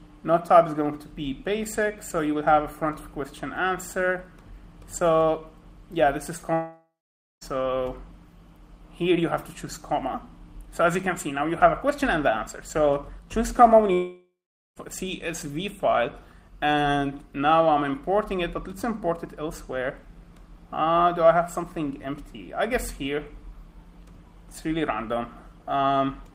Note type is going to be basic, so you will have a front question answer. So yeah, this is comma So here you have to choose comma. So as you can see, now you have a question and the answer. So choose comma when you CSV file. And now I'm importing it, but let's import it elsewhere. Uh, do I have something empty? I guess here. It's really random. Um,